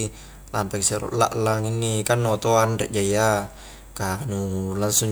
lampa ki isse rolo laklang inni, kang otoa anre ja iya ka nu langsung